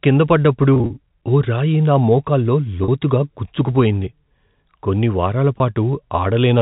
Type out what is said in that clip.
కింద పడ్డప్పుడు ఓ రాయి నా మోకాల్లో లోతుగా గుచ్చుకుపోయింది. కొన్ని వారాల పాటు ఆడలేననుకుంటా.